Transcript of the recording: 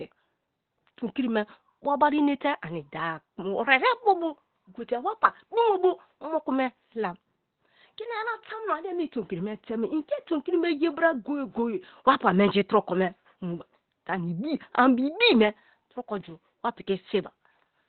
te̠, tomkiri me wabari inete ani da kuma orèrè bu̠bu̠ wa pa dumo bo̠̠ moku me lam kini yana tamuno anne mi tomkiri me teme ye inke tomkiri me ye bra goye goye wa pa menji turo ko me muba, te ani bi ani be ibi me turo ko ju wa piki fiba